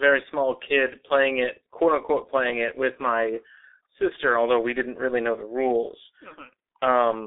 small kid playing it, quote unquote, playing it with my sister. Although we didn't really know the rules. Mm-hmm. Um,